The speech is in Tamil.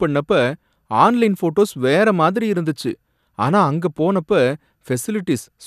பண்ணப்ப ஆன்லைன் ஃபோட்டோஸ் வேற மாதிரி இருந்துச்சு, ஆனா அங்க போனப்ப ஃபெசிலிட்டீஸ்